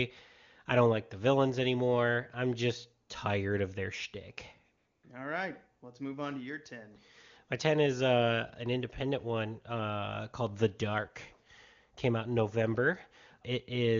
I don't like the villains anymore. I'm just tired of their shtick. All right, let's move on to your 10. My 10 is uh, an independent one uh, called The Dark. Came out in November. It is